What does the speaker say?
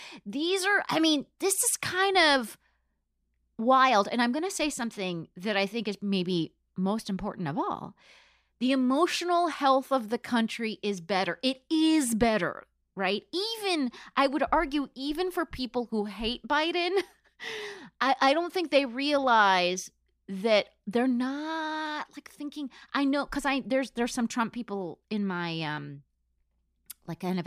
These are, I mean, this is kind of wild. And I'm going to say something that I think is maybe most important of all. The emotional health of the country is better. It is better, right? Even, I would argue, even for people who hate Biden. I, I don't think they realize that they're not like thinking i know because i there's there's some trump people in my um like kind of